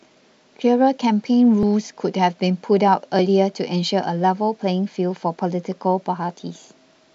clearer campaign rules could have been put out earlier to ensure a level playing field for political parties